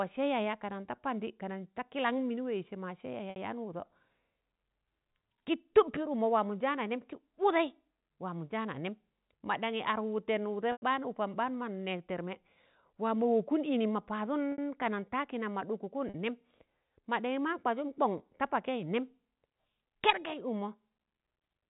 wa sẹ yaya kanan da pandị kanan da kịlaṇ mịnị wẹịzị sẹ ma sẹ yaya yaan wụdọ ki kị rụmụ waamọn jaana neem gị wụdẹị waamọn jaana nem mọ ɗaṇyị adụk wụtẹn wụdẹim ɓaam ụpam ɓaam mọn nẹẹg tẹrmẹ waamọ wọkụm ịnị mọ paadụn kana taki nam ma ɗụkụkụn nẹm ma ɗaṇyi maa kwajụm kọn ta pakẹị nẹm kẹr kẹị ụkmọ